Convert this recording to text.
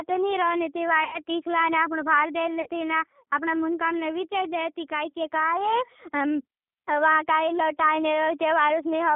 टीकाई, तेरें